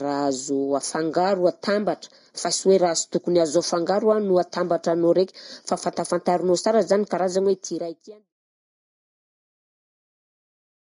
raha azo afangaro atambatra, fa sy hoe raha sy tokony azo afangaro a no atambatranao raika, fa fantafantarinao sara izany karazagny hoe ity iray ity a dia afaka mitambatra amin'ny iray ity mitambatra amin'ny iray ity a